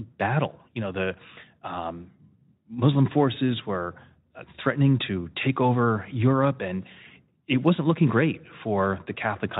battle. You know, the um, Muslim forces were uh, threatening to take over Europe, and it wasn't looking great for the Catholic